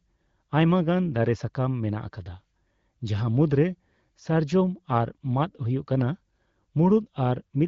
ᱟᱭᱢᱟᱜᱟᱱ ᱫᱟᱨᱮᱹᱥᱟᱠᱟᱢ ᱢᱮᱱᱟᱜ ᱟᱠᱟᱫᱟ ᱡᱟᱦᱟᱸ ᱢᱩᱫᱽᱨᱮ ᱥᱟᱨᱡᱚᱢ ᱟᱨ ᱢᱟᱺᱫ ᱦᱳᱭᱳᱜ ᱠᱟᱱᱟ ᱢᱩᱲᱩᱫ ᱟᱨ ᱢᱤᱫ